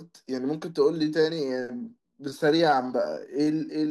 قلت يعني ممكن تقول لي تاني يعني بسريعا بقى ايه ال- ايه ال-